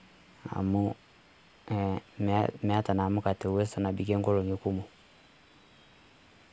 amu eeh meeta naa mukate uwezo nabikee nkolongi kumook.